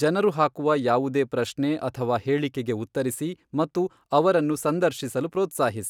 ಜನರು ಹಾಕುವ ಯಾವುದೇ ಪ್ರಶ್ನೆ ಅಥವಾ ಹೇಳಿಕೆಗೆ ಉತ್ತರಿಸಿ ಮತ್ತು ಅವರನ್ನು ಸಂದರ್ಶಿಸಲು ಪ್ರೋತ್ಸಾಹಿಸಿ.